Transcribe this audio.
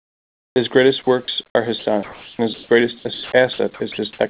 His greatest works are his sonnets, and his greatest asset his